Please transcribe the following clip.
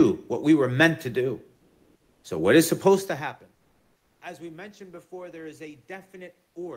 what we were meant to do. So, what is supposed to happen? as we mentioned before, there is a definite order